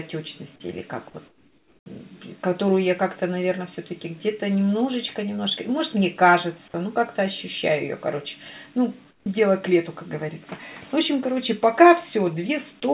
отечности или как вот которую я как-то, наверное, все-таки где-то немножечко, немножко, может, мне кажется, ну, как-то ощущаю ее, короче. Ну, дело к лету, как говорится. В общем, короче, пока все, 200,